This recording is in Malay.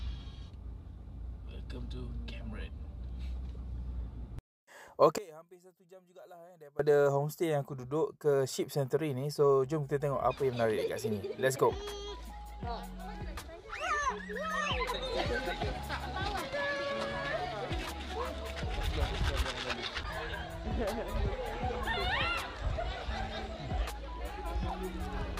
welcome to Cameron Okay, hampir satu jam jugalah eh, daripada homestay yang aku duduk ke Ship Century ni. So, jom kita tengok apa yang menarik dekat sini. Let's go. Oh. Ơ, con mê